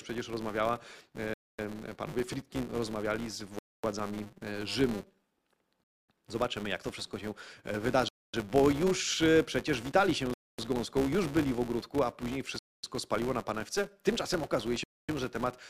przecież rozmawiała, e, panowie Fritkin rozmawiali z władzami Rzymu. Zobaczymy, jak to wszystko się e, wydarzy, bo już e, przecież witali się z gąską, już byli w ogródku, a później wszystko spaliło na panewce. Tymczasem okazuje się, że temat